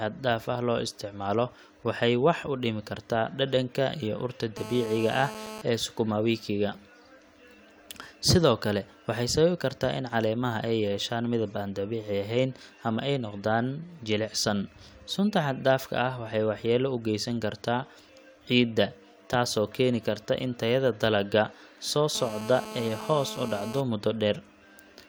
xad dhaaf ah loo isticmaalo waxay wax u dhimi kartaa dhadhanka iyo urta dabiiciga ah ee sukumowikiga. Sidoo kale, waxay sababi kartaa in caleemaha ay yeeshaan midab aan dabiici ahayn ama ay noqdaan jilicsan. Sunta xad dhaafka ah waxay waxyeello u geysan kartaa ciidda, taasoo keeni karta in tayada dalagga sukumowikiga soo socda ay hoos u dhacdo muddo dheer.